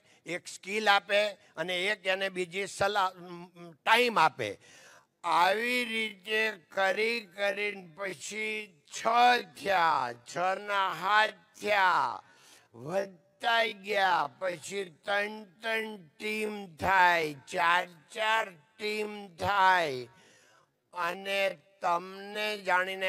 એક સ્કિલ આપે અને એક એને બીજી સલાહ ટાઈમ આપે આવી રીતે કરી કરીને પછી છ થયા છના હાથ થયા વધતા ગયા પછી ત્રણ ત્રણ ટીમ થાય ચાર ચાર ટીમ થાય અને તમને જાણીને